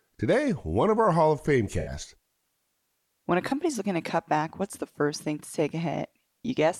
Today, one of our Hall of Fame casts. When a company's looking to cut back, what's the first thing to take a hit? You guessed